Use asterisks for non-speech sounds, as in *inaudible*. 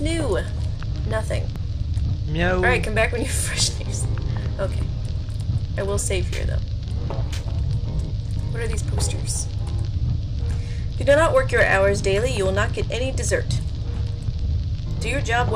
new? Nothing. Meow. Alright, come back when you have *laughs* fresh news. Okay. I will save here, though. What are these posters? If you do not work your hours daily, you will not get any dessert. Do your job